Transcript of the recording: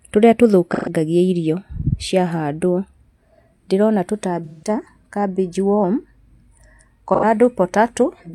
tũrĩa tũthũkangagia irio ciahandwo. Ndĩrona tũtambi ta cabbage worm, corado potato